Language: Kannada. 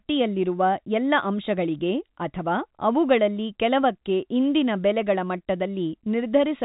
ಪಟ್ಟಿಯಲ್ಲಿರುವ ಎಲ್ಲ ಅಂಶಗಳಿಗೆ ಅಥವಾ ಅವುಗಳಲ್ಲಿ ಕೆಲವಕ್ಕೆ ಇಂದಿನ ಬೆಲೆಗಳ ಮಟ್ಟದಲ್ಲಿ ನಿರ್ಧರಿಸಲಾದ